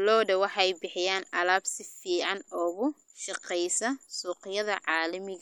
lo'da waxay bixiyaan alaab si fiican uga shaqeysa suuqyada caalamiga